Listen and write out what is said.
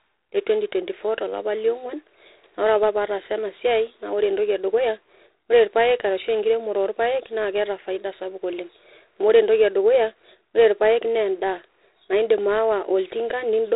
le 2024 tolapa niong'uan naa ore apa paatasa ena siai naa ore entoki edukuya ore irpaek arashua enkiremore oorpaek naa keeta faida sapuk oleng amu ore entoki edukuya ore irpaek naa endaa naaa intim aawa oltinka niidong